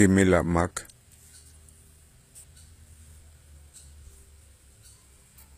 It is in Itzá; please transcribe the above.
Kukimil a' mak